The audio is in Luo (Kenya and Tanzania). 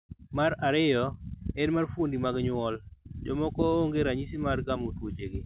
Mar ariyo, en mar fuondni mag nyuol. Jomoko onge ranyisi mar gamo tuochegi